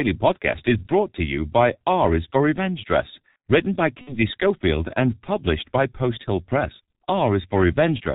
Podcast is brought to you by R is for Revenge Dress, written by Kinsey Schofield and published by Post Hill Press. R is for Revenge Dress